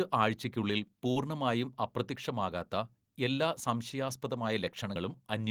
ആഴ്ചയ്ക്കുള്ളിൽ പൂർണ്ണമായും അപ്രത്യക്ഷമാകാത്ത എല്ലാ സംശയാസ്പദമായ ലക്ഷണങ്ങളും